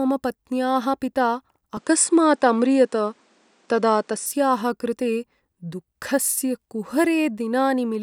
मम पत्न्याः पिता अकस्मात् अम्रियत, तदा तस्याः कृते दुःखस्य कुहरे दिनानि